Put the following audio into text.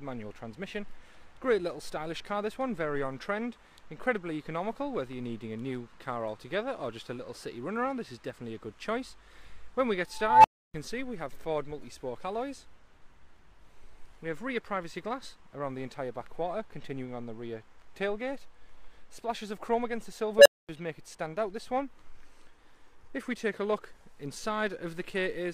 manual transmission. Great little stylish car this one, very on trend. Incredibly economical whether you're needing a new car altogether or just a little city run around. This is definitely a good choice. When we get can see we have Ford multi-spoke alloys. We have rear privacy glass around the entire back quarter continuing on the rear tailgate. Splashes of chrome against the silver does make it stand out this one. If we take a look inside of the KA's